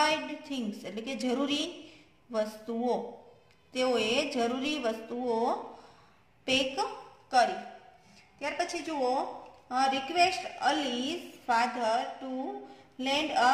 required things એટલે કે જરૂરી વસ્તુઓ તેઓ એ જરૂરી વસ્તુઓ પેક કરી ત્યાર પછી જુઓ request Ali's father to lend a